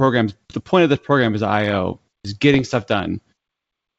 program. The point of this program is IO, is getting stuff done.